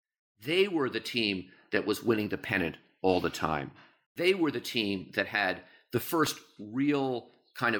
They were the team that was winning the pennant all the time. They were the team that had the first real kind